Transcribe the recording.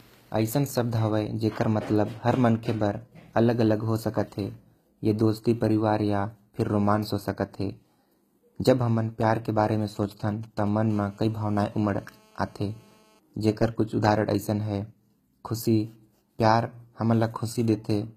मतलब सबकर लिए अलग अलग होथे। ये दोस्ती परिवार या रोमांस म हो सकत हवे। प्यार के बारे मे सोचे से मन म बहुत भावनायें उमड़ के आथे। प्यार हमन ल खुशी देथे